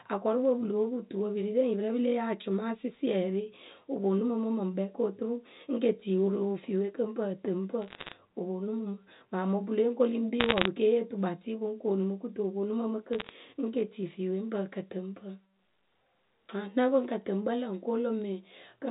Akɔrʊpwe pǝ lóo pu tuwǝ, pɨ ri rɨ enyipǝ rɛ pɨ lée yee acʊma sɩsiɛrɩ wǝ ponu mɨ mɨ mǝŋkpɛ koturu ŋ́ ke tii rǝ ŋ wǝ fiiwe kɨ ŋ́ pǝǝ tɨ ŋ́ pǝ wǝ ponu mɨ mɨ. Paa mǝŋ pɨ lewe ŋ́ kolu ŋ́ kpii wǝǝ, pɨ ke ŋ yee tukpatɩ pɨ ŋ koonu mɨ kɨto wǝ ponu mǝ mɨ kɨ ŋ́ tii fiiwe ŋ́ pǝǝ kǝ tɨ ŋ́ pǝ. Aŋ ŋ́ nǝ pɨ ŋ́ kǝ tɨ ŋ kpǝlǝŋ ŋ́ ko lome kɨ